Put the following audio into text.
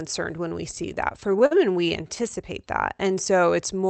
concerned when we see that for women we anticipate that and so it's